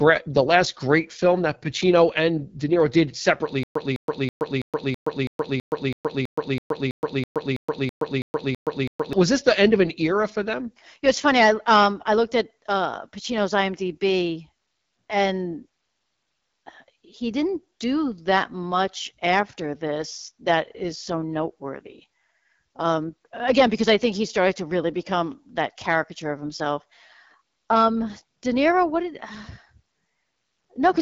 the the last great film that Pacino and De Niro did separately? was this the end of an era for them? Yeah, it's funny. I um I looked at uh Pacino's IMDb, and he didn't do that much after this that is so noteworthy. Um, again, because I think he started to really become that caricature of himself. Um, De Niro, what did. Uh, no, because